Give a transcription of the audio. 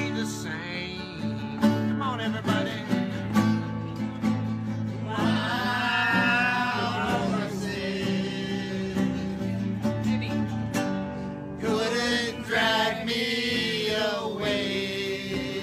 the same. Come on, everybody.